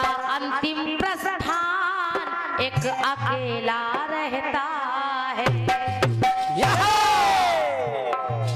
अकेला रहता है